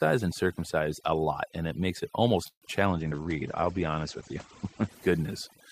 and circumcised a lot, and it makes it almost challenging read. I'll be honest with you. My goodness.